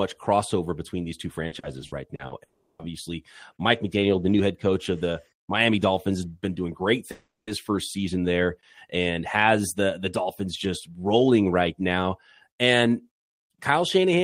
much crossover between these two franchises right now. obviously, Mike McDaniel, the new head coach of the Miami Dolphins, has been doing great his first season there and has the, the Dolphins just rolling right now. And Kyle Shanahan,